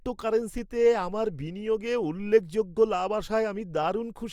ক্রিপ্টোকারেন্সিতে আমার বিনিয়োগে উল্লেখযোগ্য লাভ আসায় আমি দারুণ